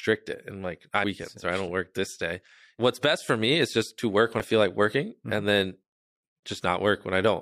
restrict it and like I weekends or I don't work this day. What's best for me is just to work when I feel like working mm-hmm. and then just not work when I don't.